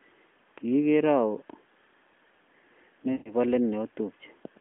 Kigeere au negibolet notupche?